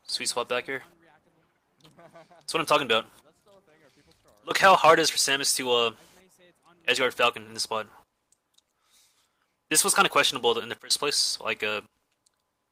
Sweet spot back here. That's what I'm talking about. Look how hard it is for Samus to uh, guard Falcon in this spot. This was kind of questionable in the first place. Like, uh,